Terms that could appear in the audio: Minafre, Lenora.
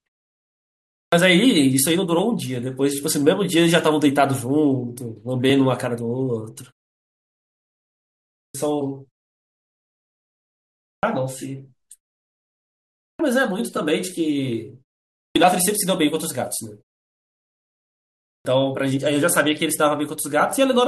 Mas aí, isso aí não durou um dia. Depois, tipo assim, no mesmo dia eles já estavam deitados junto, lambendo uma cara do outro. Eles são. Ah, não, sim. mas é muito também de que. Minafre sempre se deu bem contra os gatos, né? Então, pra gente. Aí eu já sabia que ele se dava bem contra os gatos e a Lenor